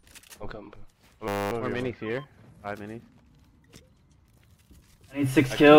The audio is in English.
I'm coming. I'm, over More here. minis here. Five minis. I need six I kills.